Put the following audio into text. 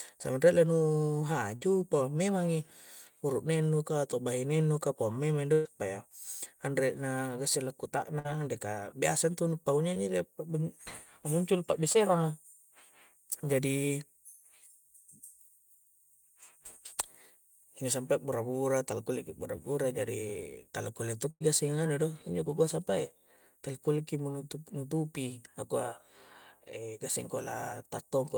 samang re' la nu' haju' puang memangi', burune' nu kah atau bahine' nu kah puang memang do' supaya anre' na lessi' la' kuta'nang, anre ka biasa intu' nu pa' unjo' jo' pa' muncul pa'biseranga jadi pa'bura-bura talla kulle' ki bura-bura jadi tala kulle' to' ki gassing nga nganu do', injo' ku kua' sampae' tala kulle' ki menutup-nutupi na kua', e' gassing' ko la' ta'tongko